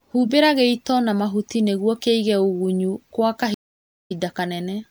Humbĩra gĩito na mahuti nĩguo kĩige ũgunyu gwa kahinda kanene